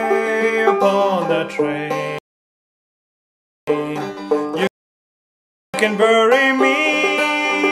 upon the train. You can bury me